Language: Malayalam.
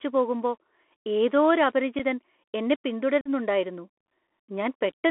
പോകുമ്പോ ഏതോ ഒരു അപരിചിതൻ എന്നെ പിന്തുടരുന്നുണ്ടായിരുന്നു, ഞാൻ പെട്ടന്ന്